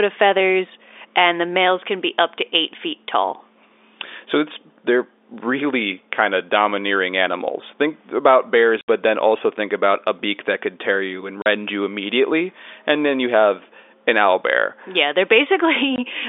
of feathers, and the males can be up to eight feet tall. So it's they're really kind of domineering animals. Think about bears, but then also think about a beak that could tear you and rend you immediately, and then you have an owl bear. Yeah, they're basically